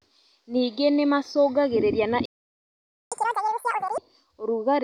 Nĩngĩ nĩmacongagĩrĩria na ikĩro njagĩrĩru cia ũtheri, ũrigarĩ